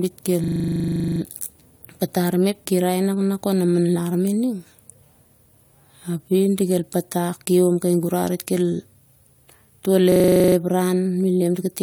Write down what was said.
del patar mah ep kirai mah kon amanlar mah ining. Api di kel patak kiom kai gurar dit kel tol ep ran.